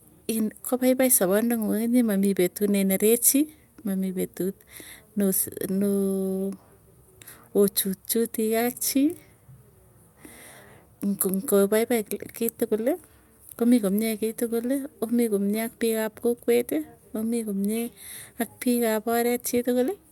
Iin kopaipai sapanda nguung akinye mamii petut neinerechi, mamii petut noo chutchuti kei ak chii, ngopaipai kiitukuli komii komie kiituguli, omii komie ak piik ap kokweti, omii komie ak piik ap oret chituguli,